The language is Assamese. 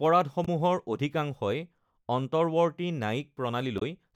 অপৰাধসমূহৰ অধিকাংশই অন্তঃৱৰ্তী ন্যায়িক প্ৰণালীলৈ